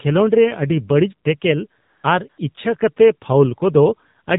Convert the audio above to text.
ᱠᱷᱮᱞᱳᱰ ᱨᱮ ᱟᱹᱰᱤ ᱵᱟᱹᱲᱤᱡ ᱴᱮᱹᱠᱚᱞ ᱟᱨ ᱤᱪᱽᱪᱷᱟᱹ ᱠᱟᱛᱮ ᱯᱷᱟᱣᱩᱞ ᱠᱚᱫᱚ